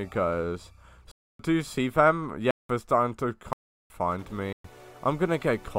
guys. So do see them, yep, they're starting to come find me. I'm gonna get